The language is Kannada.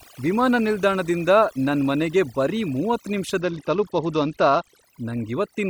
ವಿಮಾನ ನಿಲ್ದಾಣದಿಂದ ನನ್ ಮನೆಗೆ ಬರೀ ಮೂವತ್ತ್ ನಿಮಿಷ್ದಲ್ಲಿ ತಲುಪ್ಬಹುದು ಅಂತ ನಂಗಿವತ್ತಿನ್ವರ್ಗೂ